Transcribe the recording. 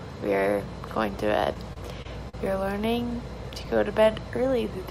We are going to bed. We are learning to go to bed early the